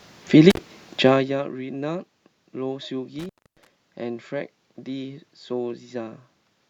Philip Jeyaretnam Low Siew Nghee and Fred de Souza